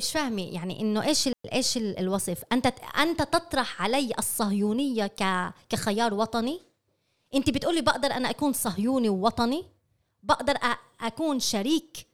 فاهمه يعني انه ايش ال... ايش ال... الوصف انت انت تطرح علي الصهيونيه ك... كخيار وطني انت بتقولي بقدر انا اكون صهيوني ووطني بقدر أ... اكون شريك